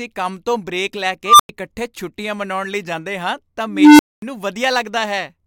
ਕੰਮ ਤੋਂ ਬ੍ਰੇਕ ਲੈ ਕੇ ਇਕੱਠੇ ਛੁੱਟੀਆਂ ਮਨਾਉਣ ਲਈ ਜਾਂਦੇ ਹਾਂ ਤਾਂ ਨੂੰ ਵਧੀਆ ਲੱਗਦਾ ਹੈ।